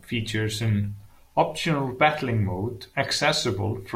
features an optional battling mode accessible